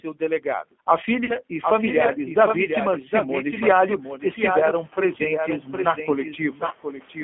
o delegado. A filha e familiares da vítima, Simone Fialho, estiveram presentes na coletiva.